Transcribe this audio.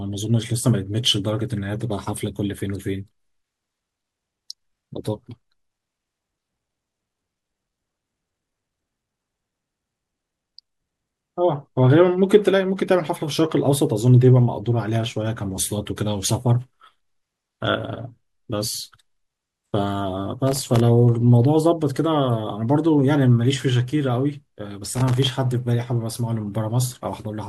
ما اظنش لسه ما ادمتش لدرجه ان هي تبقى حفله كل فين وفين اتوقع اه وغالبا ممكن تلاقي ممكن تعمل حفله في الشرق الاوسط اظن دي بقى مقدور عليها شويه كمواصلات وكده وسفر آه بس فبس فلو الموضوع ظبط كده انا برضو يعني ماليش في شاكيرا قوي آه، بس انا مفيش حد في بالي حابب اسمعه من بره مصر او احضر له